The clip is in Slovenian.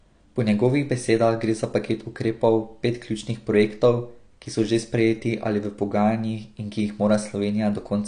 Po njegovih besedah gre za paket ukrepov, pet ključnih projektov, ki so že sprejeti ali v pogajanjih in ki jih mora Slovenija do